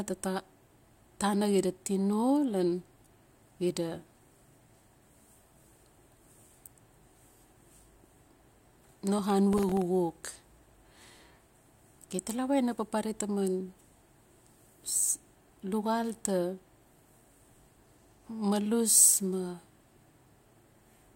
ta- Tana xida tino lan xida no anua xukxuk. Okay tawala ina papare Taman luxaal ta malus ma